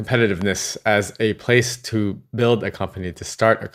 competitiveness as a place to build a company, to start a